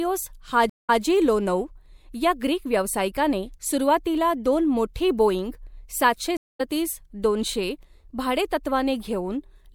हाजी Ioannou या Greek व्यावसायिकाने सुरुवातीला दोन मोठी बोइंग सातशे सदतीस दोनशे भाडे तत्त्वाने घेऊन